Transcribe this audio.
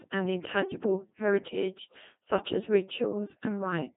and intangible heritage such as rituals and rites.